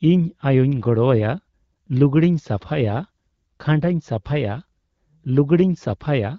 ᱤᱧ ᱟᱭᱳᱧ ᱜᱚᱲᱚ ᱟᱭᱟ᱾ ᱞᱩᱜᱽᱰᱤ ᱤᱧ ᱥᱟᱯᱷᱟᱭᱟ, ᱠᱷᱟᱱᱰᱟᱧ ᱥᱟᱯᱷᱭᱟ, ᱞᱩᱜᱽᱲᱤ ᱤᱧ ᱥᱟᱯᱷᱟᱭᱟ